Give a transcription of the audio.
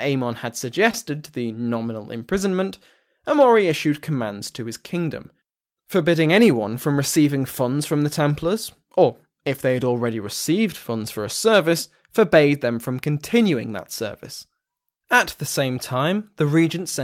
Amon had suggested the nominal imprisonment, Amaury issued commands to his kingdom, forbidding anyone from receiving funds from the Templars, or, if they had already received funds for a service, forbade them from continuing that service. At the same time, the regent sent